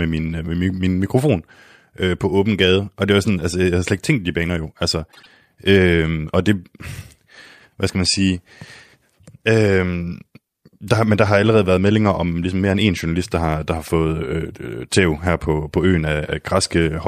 min, øh, med min, min mikrofon øh, på åben gade. Og det er sådan, altså, jeg har slet ikke tænkt de baner jo. Altså, øh, og det, hvad skal man sige, øh, der, men der har allerede været meldinger om ligesom mere end en journalist, der har, der har fået øh, tæv her på, på øen af, af græske